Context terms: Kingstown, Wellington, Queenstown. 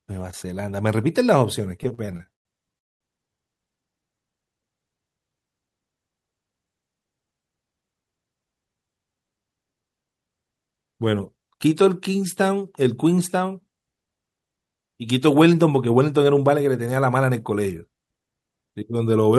Nueva Zelanda. ¿Me repiten las opciones? Qué pena. Bueno, quito el Kingstown, el Queenstown, y quito Wellington porque Wellington era un vale que le tenía la mala en el colegio. Y Donde lo veo